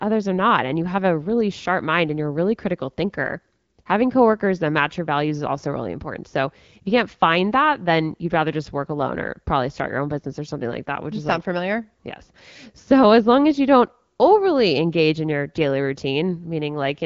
others are not, and you have a really sharp mind and you're a really critical thinker. Having coworkers that match your values is also really important. So if you can't find that, then you'd rather just work alone or probably start your own business or something like that, which is sound like, familiar? Yes. So as long as you don't overly engage in your daily routine, meaning like, you